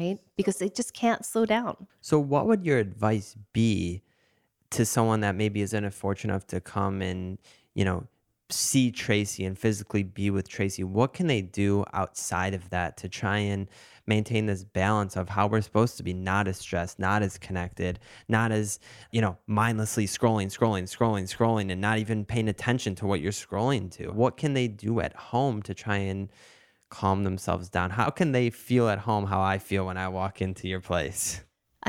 right? Because they just can't slow down. So, what would your advice be to someone that maybe isn't fortunate enough to come and, you know, see Tracy and physically be with Tracy, what can they do outside of that to try and maintain this balance of how we're supposed to be not as stressed, not as connected, not as, you know, mindlessly scrolling, scrolling, scrolling, scrolling, and not even paying attention to what you're scrolling to? What can they do at home to try and calm themselves down? How can they feel at home how I feel when I walk into your place? I